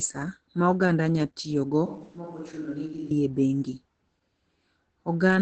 pesa ma oganda nya tiyo go mokochuno ni gidhie bengi. Oganda